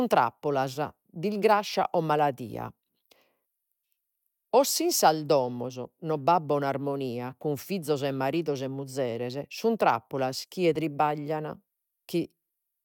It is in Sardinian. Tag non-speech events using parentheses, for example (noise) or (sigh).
trappulas, dilgrassia o maladia o si in sas domos no b'at bona armonia, cun fizos e maridos e muzeres. Sun trappulas chie tribaglian (hesitation)